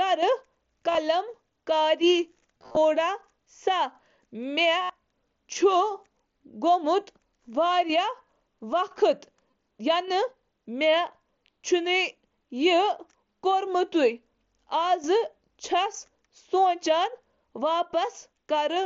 کَرٕ کلام کری شروٗع۔ مےٚ چھُنہٕ یہِ واریٛاہ کالَس تام کرُن۔ وۄنۍ چھُ مےٚ باسان بہٕ کَرٕ یہِ